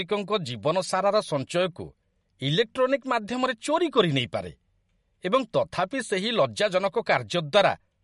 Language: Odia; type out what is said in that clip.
ନାଗରିକଙ୍କ ଜୀବନ ସାରାର ସଞ୍ଚୟକୁ ଇଲେକ୍ଟ୍ରୋନିକ୍ ମାଧ୍ୟମରେ ଚୋରି କରିନେଇପାରେ, ଏବଂ ତଥାପି ସେହି ଲଜ୍ଜାଜନକ କାର୍ଯ୍ୟ ଦ୍ୱାରା